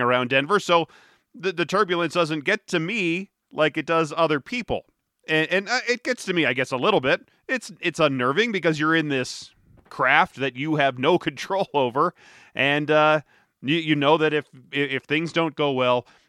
around Denver, so the, the turbulence doesn't get to me like it does other people. And, and uh, it gets to me, I guess, a little bit. It's it's unnerving because you're in this craft that you have no control over, and uh, you, you know that if if things don't go well,